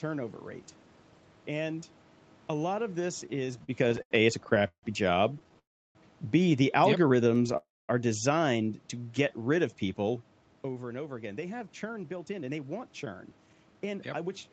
turnover rate, and a lot of this is because a it's a crappy job B, the algorithms yep. are designed to get rid of people over and over again. They have churn built in and they want churn. And yep. I, which